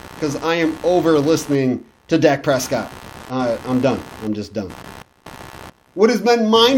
because I am over listening to Dak Prescott. Uh, I'm done. I'm just done. What has been mind